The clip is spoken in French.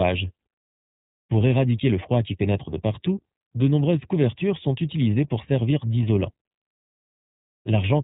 chauffage. Pour éradiquer le froid qui pénètre de partout, de nombreuses couvertures sont utilisées pour servir d'isolant. L'argent